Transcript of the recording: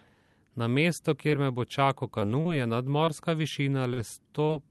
Na mestu, kjer me bo čakal kanu, je nadmorska višina le sto